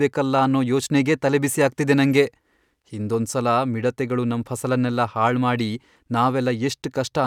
ಅನ್ನೋ ಯೋಚ್ನೆಗೇ ತಲೆಬಿಸಿ ಆಗ್ತಿದೆ ನಂಗೆ. ಹಿಂದೊಂದ್ಸಲ ಮಿಡತೆಗಳು ನಮ್ ಫಸಲನ್ನೆಲ್ಲ ಹಾಳ್ಮಾಡಿ ನಾವೆಲ್ಲ ಎಷ್ಟ್ ಕಷ್ಟ